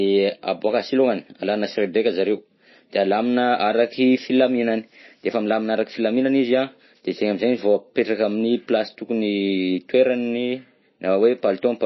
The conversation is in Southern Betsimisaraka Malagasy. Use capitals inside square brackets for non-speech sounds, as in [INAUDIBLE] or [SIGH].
de aboaka si longany, alana siraidraika zareo, de alamina araky filaminany, defa milamina araky filaminany izy an, de zegny amizay izy vao apetraka amin'ny plasy tokony [HESITATION] itoerany raha hoe palitô amy